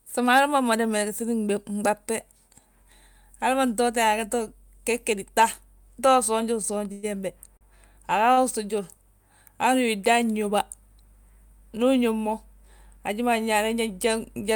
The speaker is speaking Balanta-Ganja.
San hali ma mada megesi nɓab be, hali ma ntoote, aga to geege gi ta, ta usoonju usoonji wembe. Aga wi sujur, han wi dan ñóba, ndu uñob mo, haji ma nayaa anan yaa njan